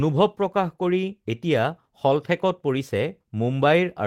অনুভৱ প্ৰকাশ কৰি এতিয়া শলঠেকত পৰিছে মুম্বাইৰ